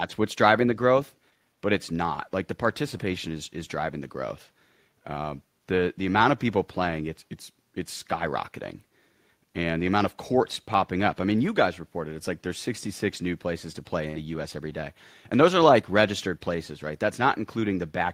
that's what's driving the growth. But it's not. Like the participation is is driving the growth. Uh, the the amount of people playing it's it's it's skyrocketing and the amount of courts popping up. I mean, you guys reported it's like there's 66 new places to play in the US every day. And those are like registered places, right? That's not including the backyard